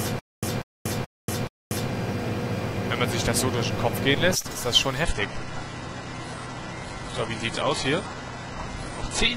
Wenn man sich das so durch den Kopf gehen lässt, ist das schon heftig. So, wie sieht's aus hier? Noch 10